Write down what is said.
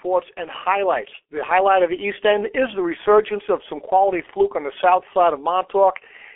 reports and highlights. The highlight of the East End is the resurgence of some quality fluke on the south side of Montauk